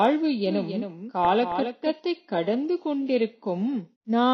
வாழ்வு எனும் காலகட்டத்தை கடந்து கொண்டிருக்கும் நான்